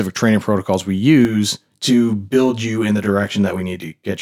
training protocols we use to build you in the direction that we need to get